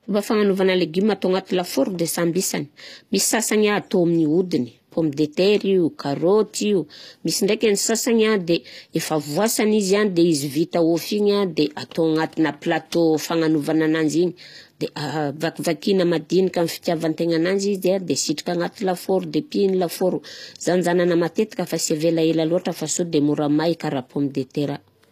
Fomba fagnanaovagna légume atao agnaty lafôro de samby isany: misy sasagny atao amin'ny hodiny, pomme de terre io, karôty io, misy ndraiky gny sasagny a de efa voasagna izy an de izy vita ôfy igny an de atao agnatina plateau fagnanovagna ananzy igny de aha- vakivakina madinika amin'ny fitiavan-tegna ananjy izy an de asitrika agnaty lafôro de pihigny lafôro, zahanjahanana matetiky fa sy avela ela loatra fa sao de mora may karah pomme de terre.